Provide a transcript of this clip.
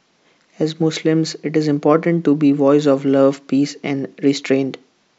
as Muslims IT is important to be voice of love peace and restraint